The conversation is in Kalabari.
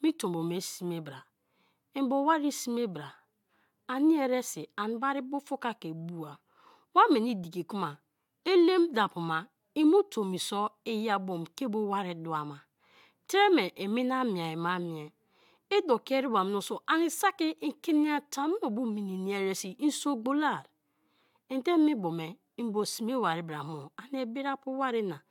me tombo me sme bra, mbo wari sme bra, ani eresi ani bara ufuka ke bua; wa mini dike kma elem dapu ma i mu tomi so iya bo ke bo wari dua ma, tre me i mina meia ma mie i doki erema mioso ani saki i kini-nyan tamuno bu mini ya eresi i so gbola ende mi bo me mbo sme bari bra mo ani biri-apu wari na.